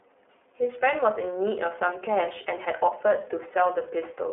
his friend was in need of some cash and had offered to sell the pistol